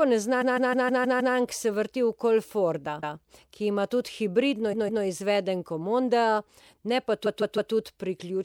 neznank se vrti okoli Forda, ki ima tudi hibridno izvedenko mondea, ne pa tudi